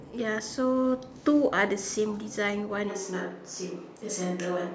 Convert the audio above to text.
ya so two are the same design one is not same the center one